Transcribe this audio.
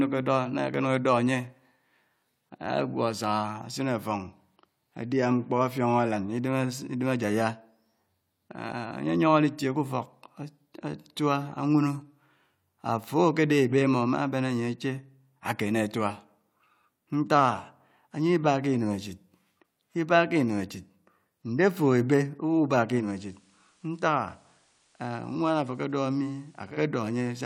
nuk édó ná èkè nuk édó ányè ágwò ásángá, ásinè áffiong, ádià mkpò áffiòngò álán, idém ás, idém áyáyá ányè áyòng ádi tiè k'ufòk átuá, anwuno, àfò o ákèdèhè èbè ámò ámábèn áyén ásè, ákènè ámá nták á, ányè ibáhá kè inéméchid ibáhá kè inèméchid, ndè àfò èbè ubuhu bá ké iném échid nták á nwán àfò ákè dóhó mi, ákè dó ányè sá